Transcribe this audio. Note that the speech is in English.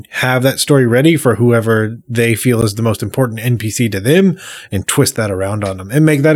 have that story ready for whoever they feel is the most important NPC to them, and twist that around on them and make that